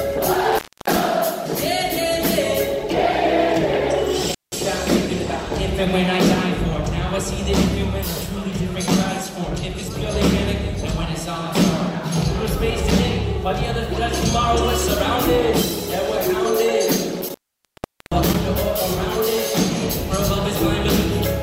And when I die for it. Now I see that human truly do a truly different for it. If it's purely manic, then when it's all dark. We're space today, but the other flesh tomorrow we're surrounded. Yeah, we're hounded. under or around it. We're above is blind belief,